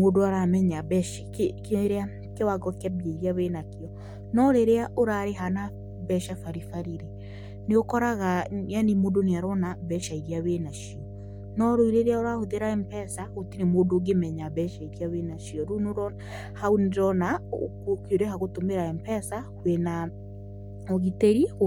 mũndũ aramenya mbeca kĩrĩa kĩwango kĩa mbia iria wĩna cio. No rĩrĩa ũrarĩha na mbeca baribari rĩ, nĩ ũkoraga yani mũndũ nĩarona mbeca iria wĩna cio. No rĩu rĩrĩa ũrahũthĩra M-pesa, gũtirĩ mũndũ ũngĩmenya mbeca iria wĩna cio. Rĩu nĩ ũrona hau nĩ ndĩrona ũkĩrĩha gũtũmĩra M-pesa, wĩna ũgitĩri